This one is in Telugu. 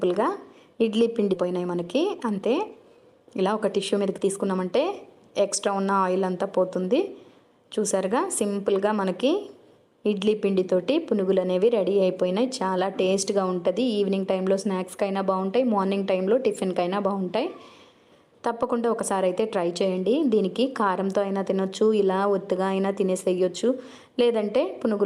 సింపుల్గా ఇడ్లీ పిండితోటి అయిపోయినాయి మనకి అంతే ఇలా ఒక టిష్యూ మీదకి తీసుకున్నామంటే ఎక్స్ట్రా ఉన్న ఆయిల్ అంతా పోతుంది చూసారుగా సింపుల్గా మనకి ఇడ్లీ పిండితోటి పునుగులు అనేవి రెడీ అయిపోయినాయి చాలా టేస్ట్గా ఉంటుంది ఈవినింగ్ టైంలో స్నాక్స్కైనా బాగుంటాయి మార్నింగ్ టైంలో టిఫిన్కైనా బాగుంటాయి తప్పకుండా ఒకసారి అయితే ట్రై చేయండి దీనికి కారంతో అయినా తినొచ్చు ఇలా ఒత్తుగా అయినా తినేసేయొచ్చు లేదంటే పునుగులకి